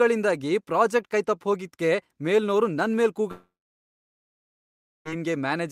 ನಿಮ್ಗಳಿಂದಾಗಿ project ಕೈ ತಪ್ ಹೋಗಿದ್ಕೆ ಮೇಲ್ನೋರು ನನ್ಮೇಲ್ ಟೀಮ್ಗೆ ಮ್ಯಾನೇಜರ್